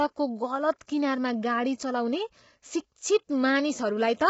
सडकको गलत किनारमा गाडी चलाउने शिक्षित मानिसहरूलाई त